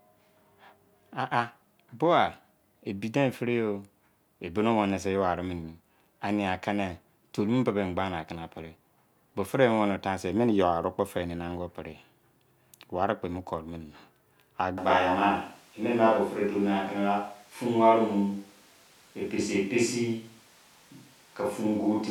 Aha! Bo a! Ebi deiin firi yo! E bo ni weni ne se yo o arimini mi. Ania keni tolumo-bibi i mo gba mi akini a pri. Bo firi be emo weni netain se, emini yo-aru kpo fei ni enango pri yi. Wari kpo emo kore mini mi. Agbaya ma! Emini ba be fini duo ni aki ni fun-go timi, epesi-epesi,